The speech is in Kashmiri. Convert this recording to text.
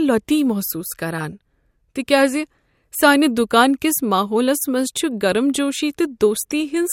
لۄتی محسوٗس کران تکیازِ سانہِ دکان کس ماحولس منٛز چھ گرم جوشی تہٕ دوستی ہنٛز